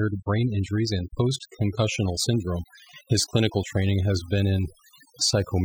brain injuries and post concussional syndrome. His clinical training has been in psychometric